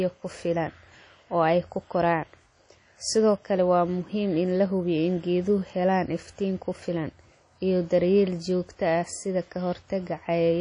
ku filan o ay ku koraan. Sidokale waa muhiim in lahubiyo in geeduhu helan iftiin ku filan iyo daryeel jogta ah sida kahortaga